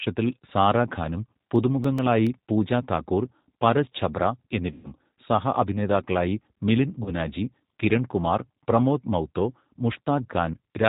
Sarah ഖാനും പുതുമുഖങ്ങളായി പൂജ താക്കൂർ, പരസ് ഛബ്ര എന്നിവരും സഹ അഭിനേതാക്കളായി മിലിന്ദ് ഗുനാജി, കിരൺ കുമാർ, പ്രമോദ് മൗത്തോ, മുഷ്താഖ് ഖാൻ,